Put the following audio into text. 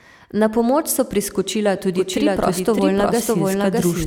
Na pomoč so priskočila tudi tri prostovoljna gasilska društva.